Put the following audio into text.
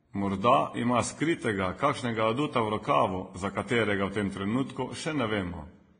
Morda ima skritega kakšnega aduta v rokavu, za katerega v tem trenutku še ne vemo.